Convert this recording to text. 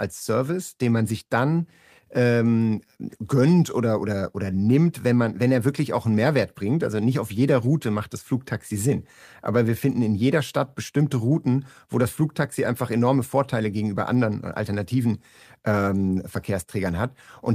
als Service, den man sich dann ähm, gönnt oder, oder, oder nimmt, wenn, man, wenn er wirklich auch einen Mehrwert bringt. Also nicht auf jeder Route macht das Flugtaxi Sinn. Aber wir finden in jeder Stadt bestimmte Routen, wo das Flugtaxi einfach enorme Vorteile gegenüber anderen alternativen ähm, Verkehrsträgern hat. Und